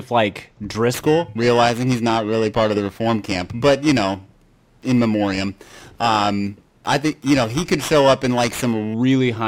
if like Driscoll, realizing he's not really part of the reform camp, but you know, in memoriam, um, I think you know he could show up in like some really high